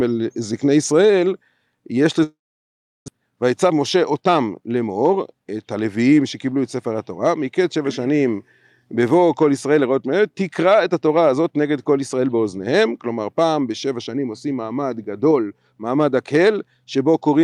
אל זקני ישראל, יש ויצב משה אותם לאמור, את הלוויים שקיבלו את ספר התורה, מקץ שבע שנים בבוא כל ישראל לראות מהם, תקרא את התורה הזאת נגד כל ישראל באוזניהם, כלומר פעם בשבע שנים עושים מעמד גדול, מעמד הקהל, שבו קוראים